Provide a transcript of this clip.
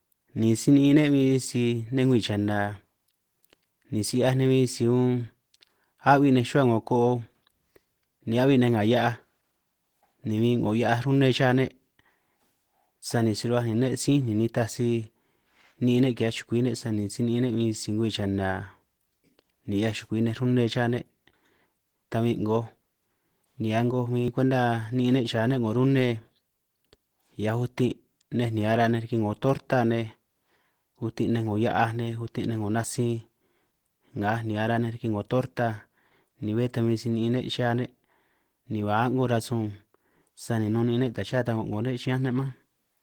ni si ni'in ne' bin sisi nej ngwi chana, ni si 'hiaj nej bin si un a'hui' nej rruhuaj 'ngo ko'o, ni a'bi ni nga hia'aj ni bin 'ngo 'hiaj rune cha ne', sani si rruhuaj ni ne' sí' ni nitaj si ni'in ne' ki'hiaj chukui' ne', sani si ni'in ne' bin si ngwi chana ni 'hiaj chukui nej rune cha ne', ta bin 'ngo ni a'ngoj bin kwuenta ni'in ne' cha ne' 'ngo rune hiaj utin' nej, ni aranj nej riki 'ngo torta nej utin' nej 'ngo hia'aj nej utin' 'ngo natsin ngaj ni araj nej riki 'ngo torta, ni be ta bin si ni'in ne' cha ne' ni ba a'ngo rasun sani nun ni'in ne' taj cha ta go'ngo ne' chiñán ne' mánj.